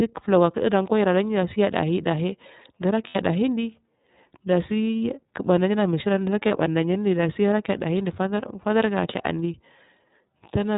gla akusi ka heda dasi dahe dahe ndaraki dahe ndi dasi kumani nanusha nda ka bandanhe nyenedasi harajks ne fasar fasar gore nesha oili tanaddo